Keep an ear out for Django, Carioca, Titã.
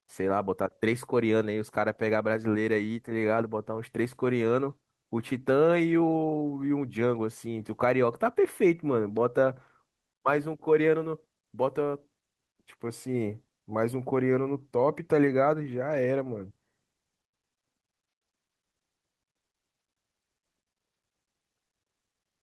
sei lá, botar três coreanos aí, os caras pegar brasileiro aí, tá ligado? Botar uns três coreanos, o Titã e o, e um Django, assim, o Carioca. Tá perfeito, mano. Bota mais um coreano no... Bota Tipo assim, mais um coreano no top, tá ligado? Já era, mano.